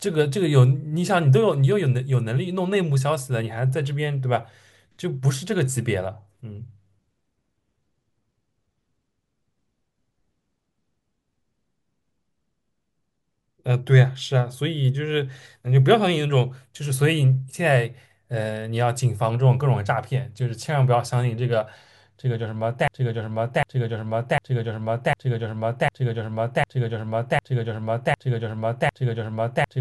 这个这个有，你想你都有你又有能有能力弄内幕消息了，你还在这边对吧？就不是这个级别了。嗯。呃，对呀，是啊，所以就是你就不要相信那种，就是所以你现在呃，你要谨防这种各种诈骗，就是千万不要相信这个这个叫什么带